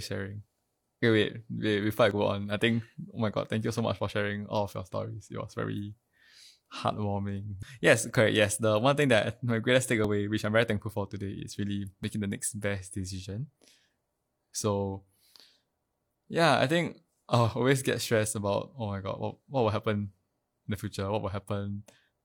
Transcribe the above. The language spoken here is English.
sharing. Okay, eh, wait, wait, before I go on, I think oh my god, thank you so much for sharing all of your stories. It was very heartwarming. Yes, correct. Yes, the one thing that my greatest takeaway, which I'm very thankful for today, is really making the next best decision. So, yeah, I think I always get stressed about oh my god, what, what will happen in the future? What will happen